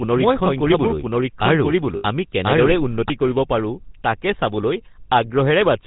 মই সংখ্যাবোৰ পুনৰীক্ষণ কৰিবলৈ আৰু আমি কেনেদৰে উন্নতি কৰিব পাৰো তাকে চাবলৈ আগ্ৰহেৰে বাট